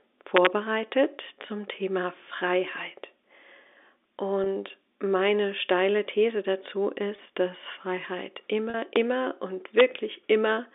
vorbereitet zum Thema Freiheit. Und meine steile These dazu ist, dass Freiheit immer, immer und wirklich immer